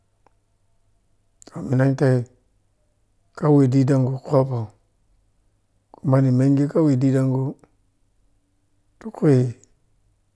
ni menghi kauye didango kobo mena wanghi didango tukhuyi